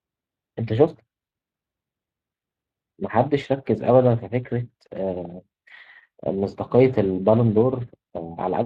انت شفت محدش ركز ابدا في فكره آه، مصداقيه البالون دور آه، على